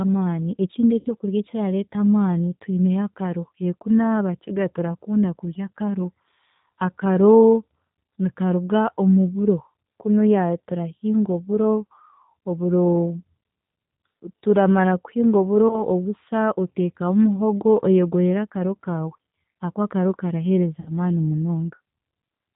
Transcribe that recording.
omu maka gaabo baraziseera munonga konka ziboniire munonga.